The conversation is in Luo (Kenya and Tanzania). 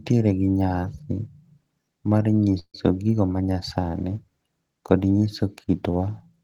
nitiere gi nyasi mar nyiso gigo manyasani kod nyiso kitwa